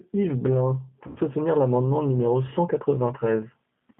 Yves Blein, pour soutenir l’amendement numéro cent quatre-vingt-treize.